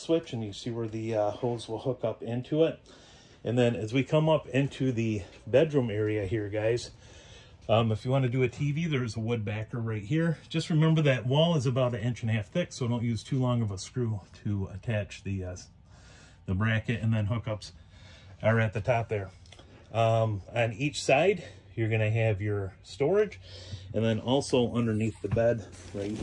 switch and you see where the uh, hose will hook up into it. And then as we come up into the bedroom area here, guys, um, if you want to do a TV, there's a wood backer right here. Just remember that wall is about an inch and a half thick, so don't use too long of a screw to attach the, uh, the bracket and then hookups are at the top there. Um, on each side, you're going to have your storage and then also underneath the bed right